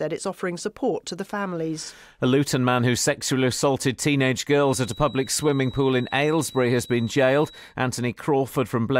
said it's offering support to the families. A Luton man who sexually assaulted teenage girls at a public swimming pool in Aylesbury has been jailed. Anthony Crawford from